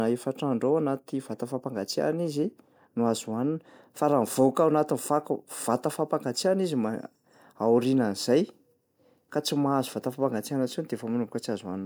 efatra andro eo ao anaty vata fampangatsiahana izy no azo hohanina fa raha mivoaka ao anatin'ny fak- vata fampangatsiahana izy ma- aorianan'zay ka tsy mahazo vata fampangatsiahana intsony de efa manomboka tsy azo hohanina